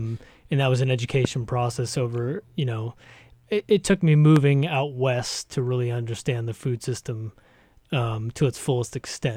and that was an education process over you know it, it took me moving out west to really understand the food system um, to its fullest extent